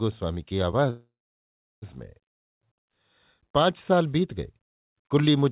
गोस्वामी की आवाज में पांच साल बीत गए कुल्ली